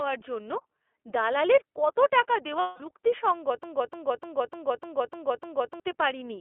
পাওয়ার জন্য দালালির কত টাকা দেওয়া যুক্তিসঙ্গত করতে পারিনি!